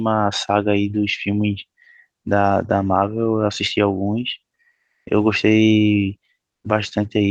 última saga aí dos filmes da, da Marvel, eu assisti alguns. Eu gostei bastante